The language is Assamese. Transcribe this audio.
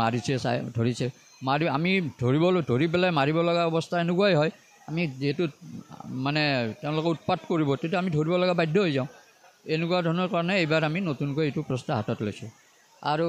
মাৰিছে চাই ধৰিছে মাৰি আমি ধৰিবলৈ ধৰি পেলাই মাৰিব লগা অৱস্থা এনেকুৱাই হয় আমি যিহেতু মানে তেওঁলোকে উৎপাত কৰিব তেতিয়া আমি ধৰিব লগা বাধ্য হৈ যাওঁ এনেকুৱা ধৰণৰ কাৰণে এইবাৰ আমি নতুনকৈ এইটো প্ৰস্তাৱ হাতত লৈছোঁ আৰু